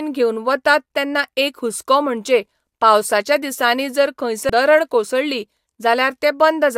घेवन वतात तेन्ना एक हुस्को म्हणचे पावसाच्या दिसांनी जर खंयसर दरड कोसळ्ळी जाल्यार ते बंद